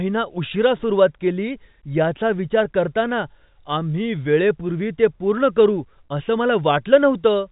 महिना उशीरा सुरुवात केली याचा विचार करताना, आम्ही वेळेपूर्वी ते पूर्ण करू असं मला वाटलं नव्हतं.